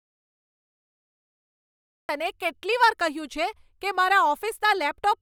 તને કેટલી વાર કહ્યું છે કે મારા ઓફિસના લેપટોપ